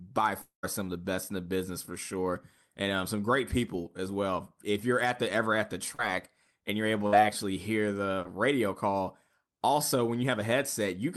by far some of the best in the business for sure. And um, some great people as well. If you're at the ever at the track and you're able to actually hear the radio call, also, when you have a headset, you